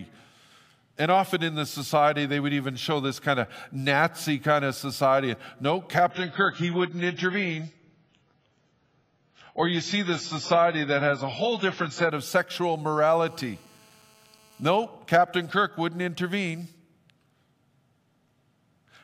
And often in the society, they would even show this kind of Nazi kind of society. No, Captain Kirk, he wouldn't intervene. Or you see this society that has a whole different set of sexual morality. No, Captain Kirk wouldn't intervene.